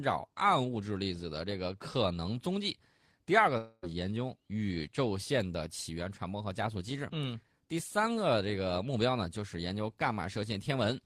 找暗物质粒子的这个可能踪迹，第二个是研究宇宙线的起源、传播和加速机制，嗯，第三个这个目标呢就是研究伽马射线天文。